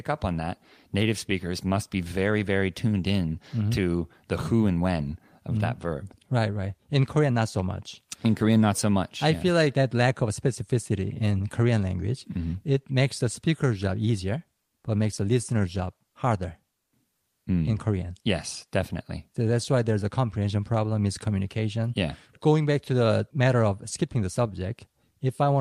up on that, native speakers must be very, very tuned in mm-hmm. to the who and when of mm-hmm. that verb. Right, right. In Korean, not so much. In Korean, not so much. I yeah. feel like that lack of specificity in Korean language, mm-hmm. it makes the speaker's job easier, but makes the listener's job harder mm. in Korean. Yes, definitely. So that's why there's a comprehension problem, miscommunication. Yeah. Going back to the matter of skipping the subject, if I want